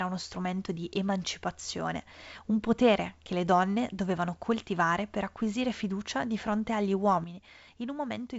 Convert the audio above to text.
uno strumento di emancipazione, un potere che le donne dovevano coltivare per acquisire fiducia di fronte agli uomini, in un momento